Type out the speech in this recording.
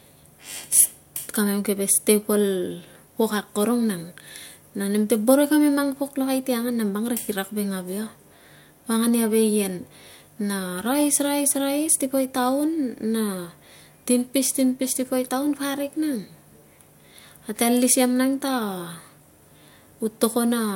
kamen keve staple fok akorong nang na nemte boro imang pok lokai ti angan nambang ri kirak ve ngavia pangan ia ve yen na rais rais ti to ilaun na tinpis tinpis sifoilaun farik nang kate alis iam nag ta ku togon a